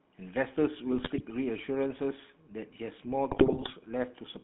investors will seek reassurances that has more tools left to support